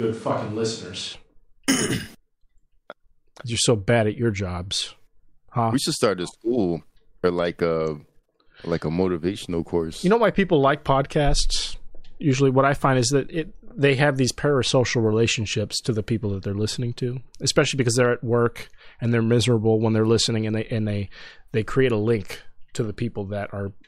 good fucking listeners you're so bad at your jobs huh we should start a school or like a like a motivational course you know why people like podcasts usually what i find is that it they have these parasocial relationships to the people that they're listening to, especially because they're at work and they're miserable when they're listening and they and they they create a link to the people that are